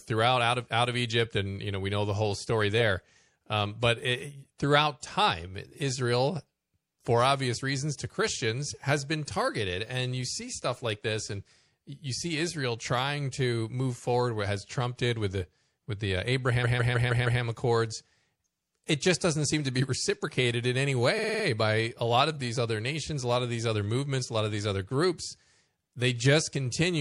throughout out of out of Egypt, and you know we know the whole story there. Um, but it, throughout time, Israel, for obvious reasons to Christians, has been targeted, and you see stuff like this, and you see Israel trying to move forward, what has Trump did with the with the uh, Abraham Accords. It just doesn't seem to be reciprocated in any way by a lot of these other nations, a lot of these other movements, a lot of these other groups. They just continue